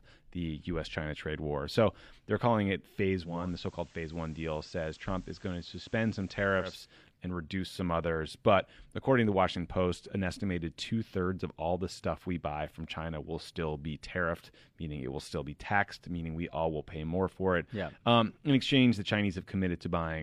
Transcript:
the U.S. China trade war. So they're calling it phase one. The so called phase one deal says Trump is going to suspend some tariffs and reduce some others. But according to the Washington Post, an estimated two thirds of all the stuff we buy from China will still be tariffed, meaning it will still be taxed, meaning we all will pay more for it. Yeah. Um, in exchange, the Chinese have committed to buying,